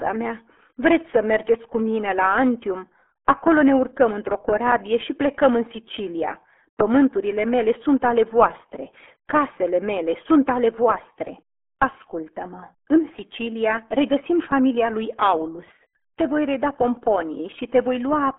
mea, vreți să mergeți cu mine la Antium? Acolo ne urcăm într-o corabie și plecăm în Sicilia. Pământurile mele sunt ale voastre, casele mele sunt ale voastre. Ascultă-mă! În Sicilia regăsim familia lui Aulus – te voi reda pomponii și te voi lua